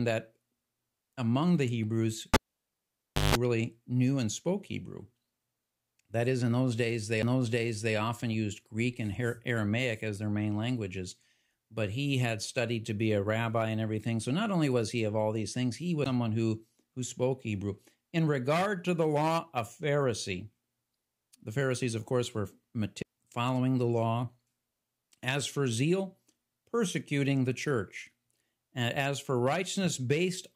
that among the Hebrews, really knew and spoke Hebrew. That is, in those days, they often used Greek and Aramaic as their main languages but he had studied to be a rabbi and everything. So not only was he of all these things, he was someone who who spoke Hebrew. In regard to the law, a Pharisee. The Pharisees, of course, were meticulous following the law. As for zeal, persecuting the church. And as for righteousness based